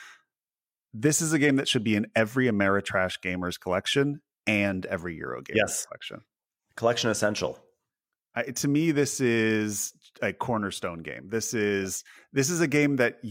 this is a game that should be in every Ameritrash gamers collection and every Eurogame yes. collection. Collection essential. I, to me, this is a cornerstone game. This is this is a game that